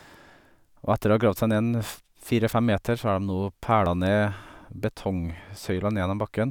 Og etter å ha gravd seg ned en f fire fem meter så har dem nå pæla ned betongsøyler ned gjennom bakken.